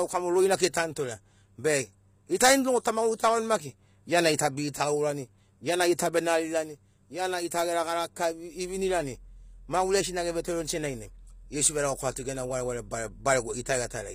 veregauka mo rorina kekei tana torea be gita inimogo tamaguritagoni maki iana gita begitagaurani iana gita benarirani iana gita gera gara kika evinirani maguri aigesina gevetoreni senagina iesu veregauka tu gena varevare barego gita iatarai